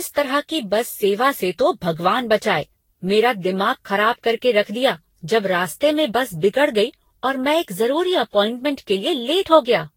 इस तरह की बस सेवा से तो भगवान बचाए! मेरा दिमाग खराब कर के रख दिया जब रास्ते में बस बिगड़ गई और मैं एक ज़रूरी अपॉइंटमेंट के लिए लेट हो गया।